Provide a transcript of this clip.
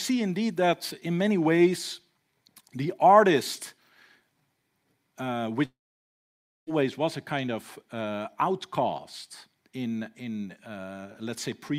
see indeed that in many ways the artist, which always was a kind of outcast, in, in uh, let's say,